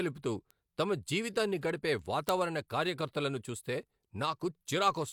తెలుపుతూ తమ జీవితాన్ని గడిపే వాతావరణ కార్యకర్తలను చూస్తే నాకు చిరాకొస్తుంది.